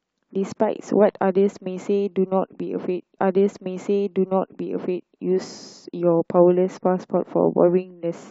despite it's what others may say do not be afraid use your powerless passport for boring